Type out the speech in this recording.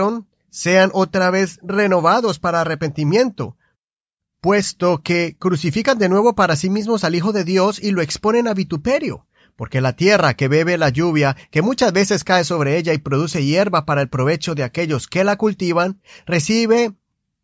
sean otra vez renovados para arrepentimiento, puesto que crucifican de nuevo para sí mismos al Hijo de Dios y lo exponen a vituperio porque la tierra que bebe la lluvia, que muchas veces cae sobre ella y produce hierba para el provecho de aquellos que la cultivan, recibe